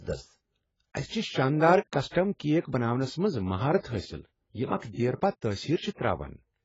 اسِہ چھ شاندار کسٹم کیک بناونس منٛز مہارت حٲصل یم اکھ دیرپا تٲثیر چھ تراوان۔